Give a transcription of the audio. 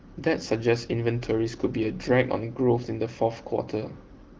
that suggests inventories could be a drag on growth in the fourth quarter